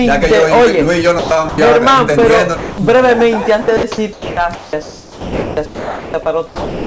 oye, y yo no estábamos ya Germán, pero brevemente, antes de decirte gracias y la invitación abierta para otro